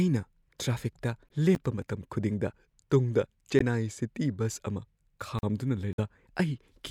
ꯑꯩꯅ ꯇ꯭ꯔꯥꯐꯤꯛꯇ ꯂꯦꯞꯄ ꯃꯇꯝ ꯈꯨꯗꯤꯡꯗ ꯇꯨꯡꯗ ꯆꯦꯟꯅꯥꯏ ꯁꯤꯇꯤ ꯕꯁ ꯑꯃ ꯈꯥꯝꯗꯨꯅ ꯂꯩꯔꯝꯕꯗ ꯑꯩ